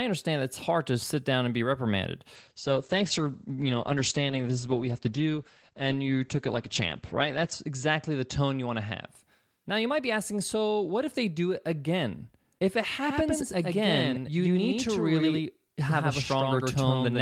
understand it's hard to sit down and be reprimanded so thanks for you know understanding this is what we have to do and you took it like a champ right that's exactly the tone you want to have now you might be asking so what if they do it again if it happens again you need to really have a stronger tone the next time